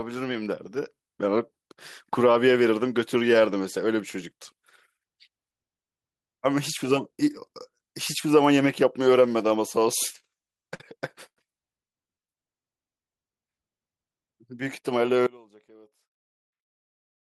alabilir miyim derdi. Ben ona Kurabiye verirdim götürür yerdi mesela. Öyle bir çocuktu. Ama hiçbir zaman hi- hiçbir zaman yemek yapmayı öğrenmedi ama sağ olsun. Büyük ihtimalle öyle